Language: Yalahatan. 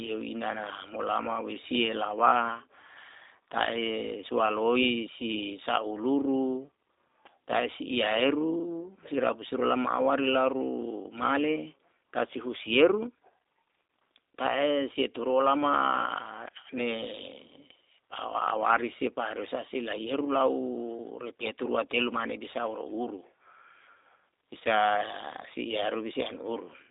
iyeu i nana molama wesie lawa ta'e si waloi si sa'uluru ta'e si iyaeru si rabusiru olama awari lau rumale tau si husieru ta'e sie turu olama ne awari se parue sa si lai eru lau repia turua telu mane bisa oruru. bisa si iyaeru bisa i an oru